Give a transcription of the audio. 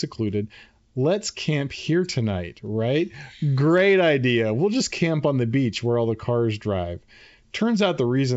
secluded. Let's camp here tonight, right? Great idea. We'll just camp on the beach where all the cars drive. Turns out the reason